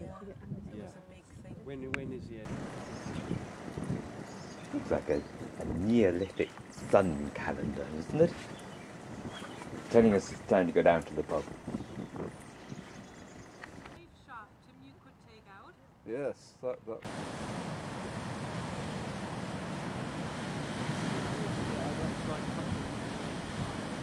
it. Yeah. It When, when is the end? Looks like a, a Neolithic sun calendar, isn't it? Telling us it's time to go down to the pub. Yes, that, that.